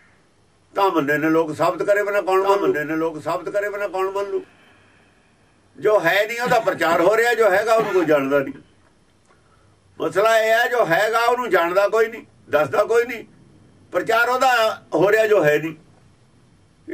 ਤਾਂ ਮੰਨੇ ਨੇ ਲੋਕ ਸਾਬਤ ਕਰੇ ਬਿਨਾ ਕੌਣ ਮੰਨ ਲੂ ਜੋ ਹੈ ਨਹੀਂ ਉਹਦਾ ਪ੍ਰਚਾਰ ਹੋ ਰਿਹਾ ਜੋ ਹੈਗਾ ਉਹਨੂੰ ਕੋਈ ਜਾਣਦਾ ਨਹੀਂ ਮਸਲਾ ਇਹ ਹੈ ਜੋ ਹੈਗਾ ਉਹਨੂੰ ਜਾਣਦਾ ਕੋਈ ਨਹੀਂ ਦੱਸਦਾ ਕੋਈ ਨਹੀਂ ਪ੍ਰਚਾਰ ਉਹਦਾ ਹੋ ਰਿਹਾ ਜੋ ਹੈ ਨਹੀਂ